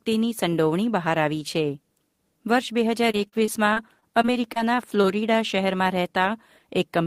વ્યક્તિની સંડોવણી બહાર આવી છે વર્ષ બે હજાર એકવીસમાં અમેરિકાના ફ્લોરિડા શહેરમાં રહેતા એક